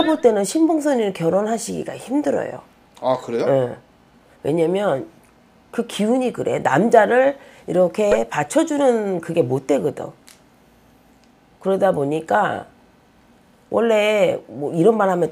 볼 때는 신봉선이는 결혼하시기가 힘들어요 아 그래요? 네. 왜냐면 그 기운이 그래. 남자를 이렇게 받쳐주는 그게 못 되거든. 그러다 보니까 원래 뭐 이런 말 하면